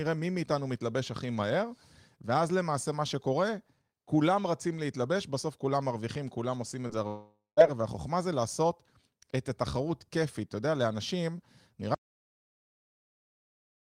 נראה מי מאיתנו מתלבש הכי מהר, ואז למעשה מה שקורה, כולם רצים להתלבש, בסוף כולם מרוויחים, כולם עושים את זה הרבה מהר, והחוכמה זה לעשות... את התחרות כיפית. אתה יודע, לאנשים, נראה